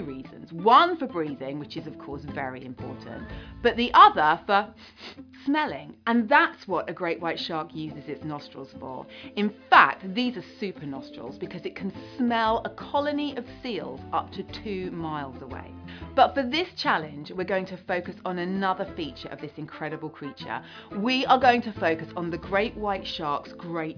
reasons. One for breathing, which is of course very important, but the other for smelling. And that's what a great white shark uses its nostrils for. In fact, these are super nostrils because it can smell a colony of seals up to two miles away. But for this challenge, we're going to focus on another feature of this incredible creature. We are going to focus on the great white shark's great